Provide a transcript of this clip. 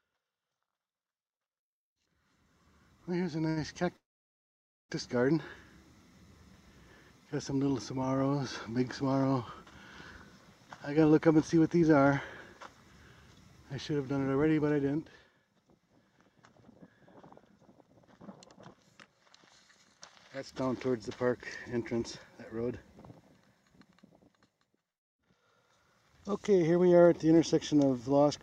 Well, here's a nice cactus garden. Got some little saguaros, big saguaro. I gotta look up and see what these are. I should have done it already, but I didn't. That's down towards the park entrance, that road. Okay, here we are at the intersection of Lost